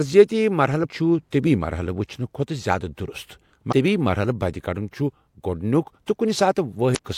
مرضیٲتی مرٛحلہٕ چھُ طبی مرحلہٕ وٕچھنہٕ کھۄتہٕ زیٛادٕ دُرُست، طبی مرحلہٕ بدِ كڈن چھ گۄڈنیُک تہٕ کُنہِ ساتہٕ وٲحِد قٕسم